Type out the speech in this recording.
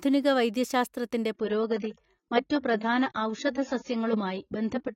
ആധുനിക വൈദ്യശാസ്ത്രത്തിന്റെ പുരോഗതി മറ്റു പ്രധാന ഔഷധസസ്യങ്ങളുമായി ബന്ധപ്പെട്ടു